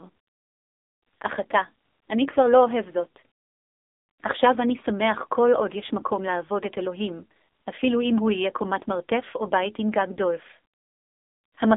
אך אתה, אני כבר לא אוהב זאת. עכשיו אני שמח כל עוד יש מקום לעבוד את אלוהים, אפילו אם הוא יהיה קומת מרתף או בית עם גג דולף.